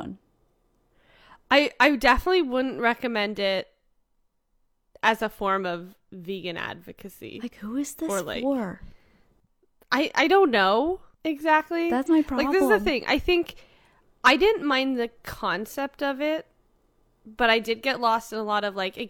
I I definitely wouldn't recommend it as a form of vegan advocacy. Like who is this or like, for? I I don't know exactly. That's my problem. Like this is the thing. I think I didn't mind the concept of it but I did get lost in a lot of like